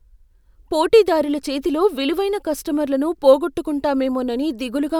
పోటీదారుల చేతిలో విలువైన కస్టమర్లను పోగొట్టుకుంటామేమోనని దిగులుగా